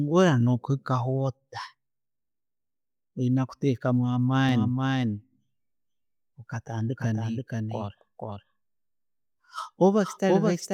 no'kwiika oho otta, oyine kutekamu amaani. Weba ottarikukora,